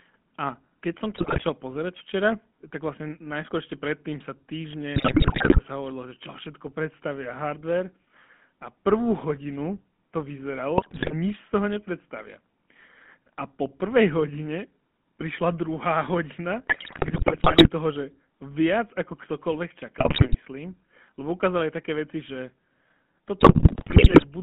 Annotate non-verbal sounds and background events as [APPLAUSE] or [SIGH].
A keď som to začal pozerať včera, tak vlastne najskôr ešte predtým sa týždne a mesiace sa hovorilo, že čo všetko predstavia hardware. A prvú hodinu to vyzeralo, že nič z toho nepredstavia. A po prvej hodine prišla druhá [LAUGHS] hodina, kde predstavili toho, že viac ako ktokoľvek čakal, si myslím. Lebo ukázali aj také veci, že toto príde až